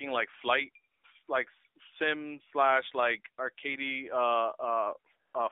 like flight like sim slash like arcadey uh uh uh,